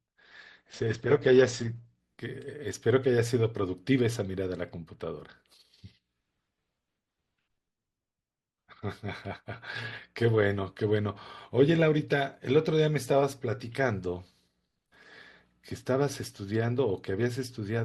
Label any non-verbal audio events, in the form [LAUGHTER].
Sí, espero que haya sido, espero que haya sido productiva esa mirada a la computadora. [LAUGHS] Qué bueno, qué bueno. Oye, Laurita, el otro día me estabas platicando que estabas estudiando o que habías estudiado